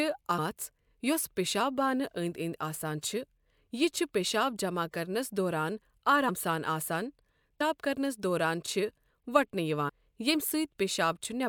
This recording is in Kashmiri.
مَژھ یۄس پیشاب بانہٕ أنٛدؠ أنٛدؠ آسان چھِ یہِ چھ پیشاب جَمع کَرنَس دوران آرام سان آسَن پیشاب کَرنَس دوران چھِ وُٹھنہٕ یِوان ییمہ سۭتۍ پیشاب چھُ